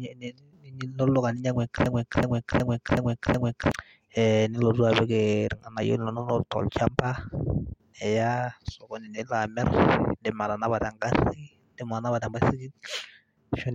olduka ninyang'u ee nilotu apik irng'anayio linonok tolchamba , niya sokonin nilo amir , nindim atanapa te ng'ari nindim atanapa te mbaisikil ashu